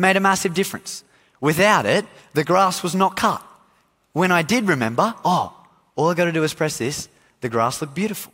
made a massive difference. Without it, the grass was not cut. When I did remember, oh, all I got to do is press this, the grass looked beautiful.